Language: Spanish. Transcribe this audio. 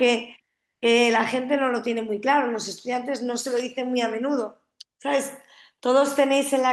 que, que la gente no lo tiene muy claro, los estudiantes no se lo dicen muy a menudo, ¿sabes? Todos tenéis en la